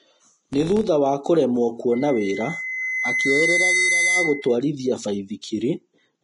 Nĩ thutha wa kũremwo kuona wĩra akĩoerera wĩra wa gũtwarithia baithikiri